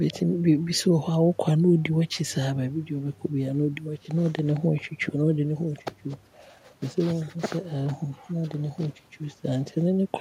Bɛtumi de, ɛbo nso wɔ hɔ a wookɔ a na ɔdi waakyi saaa, baabi deɛ wobɛkɔ biara biaa na ɔdi waakyi saa na ɔde ne ho ɛtwitwi na ɔtwitwi wo saa, ɔpɛsɛ wo nhunu sɛ aahu wo, na ɔde ne ho ɛtwitwi wo saa nti ɛno ne